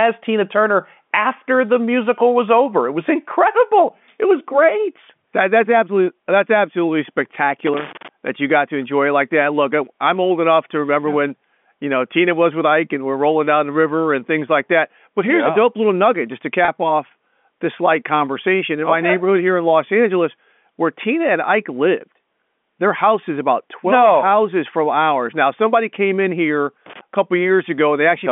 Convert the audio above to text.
as Tina Turner after the musical was over. It was incredible. It was great. That, that's absolutely that's absolutely spectacular that you got to enjoy like that. Look, I'm old enough to remember yeah. when, you know, Tina was with Ike and we're rolling down the river and things like that. But here's yeah. a dope little nugget just to cap off this light conversation. In okay. my neighborhood here in Los Angeles, where Tina and Ike lived, their house is about 12 no. houses from ours. Now, somebody came in here a couple years ago. They actually